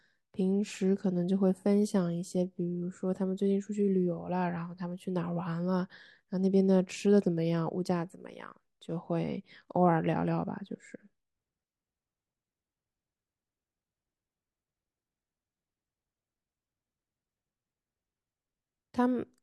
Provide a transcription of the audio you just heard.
平时可能就会分享一些，比如说他们最近出去旅游了，然后他们去哪儿玩了，然后那边的吃的怎么样，物价怎么样，就会偶尔聊聊吧，就是。他们